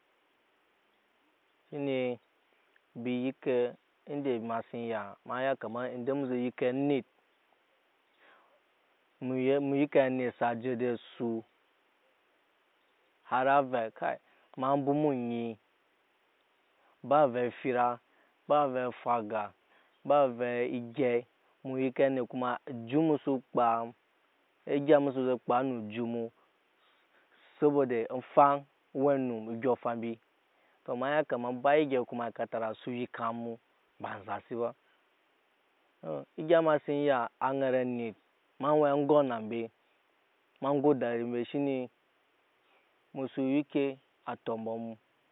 shine embi yike ende ema siya ema wma siya ema ya kama ende emu su yike anit mu yike anit sa je ede asu hari ave kai ema bwoma onyi ba ovɛ fira ba ovɛ efowa ovɛ egei mu yike anit kums ejut mu su kpaa egya mu mu sa je kpaa ne ejut mu sobo de a faŋ owe onum odyɔŋ faŋ mbi tɔ ama ya kama ba egei kuma ekatara su nyi kan mu ba enzasi ba tɔ egya ema si ya ayɛt amit ema we aŋgɔm na ambe ema ŋgo dadi mbe shine emu suu yike atɔm bɔ mu